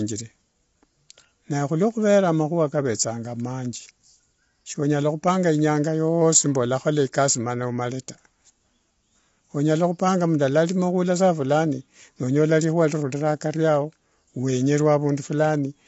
nae khuluokhuvera makhua kavethanga manji shonyala khupanga inyanga yoosi mbolakhola ikasi mana omale taa onyala khupanga mbu ndalarima khuchaka saa fulani nonyola rikhuwa lirurira akari ao wenyerwe avundu fulani